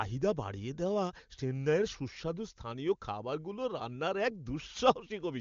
চাহিদা বাড়িয়ে দেওয়া চেন্নাইয়ের সুস্বাদু স্থানীয় খাবারগুলো রান্নার এক দুঃসাহসিক